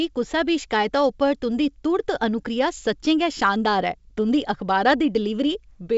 कुसै बी शिकायता उप्पर तुं'दी तुर्त अनुक्रिया सच्चें गै शानदार ऐ। तुं'दी अखबारा दी डलीवरी